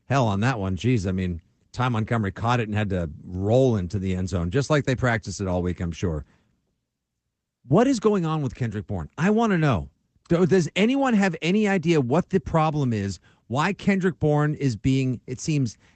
Hell, on that one, geez, I mean, Ty Montgomery caught it and had to roll into the end zone, just like they practiced it all week, I'm sure. What is going on with Kendrick Bourne? I want to know. Does anyone have any idea what the problem is? Why Kendrick Bourne is being, it seems,